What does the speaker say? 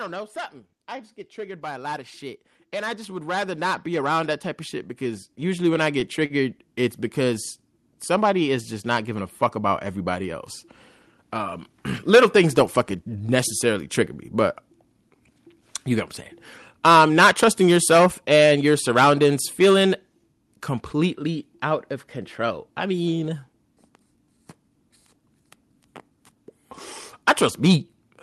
don't know, something. I just get triggered by a lot of shit. And I just would rather not be around that type of shit because usually when I get triggered, it's because somebody is just not giving a fuck about everybody else. Um, little things don't fucking necessarily trigger me, but you get what I'm saying. Um, not trusting yourself and your surroundings, feeling completely out of control. I mean, I trust me,